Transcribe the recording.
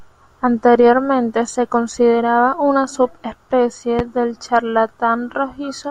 Anteriormente se consideraba una subespecie del charlatán rojizo